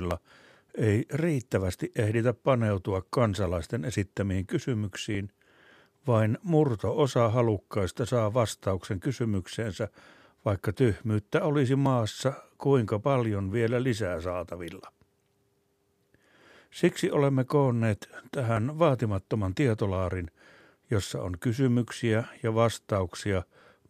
ei riittävästi ehditä paneutua kansalaisten esittämiin kysymyksiin. Vain murto-osa halukkaista saa vastauksen kysymykseensä, vaikka tyhmyyttä olisi maassa kuinka paljon vielä lisää saatavilla. Siksi olemme koonneet tähän vaatimattoman tietolaarin, jossa on kysymyksiä ja vastauksia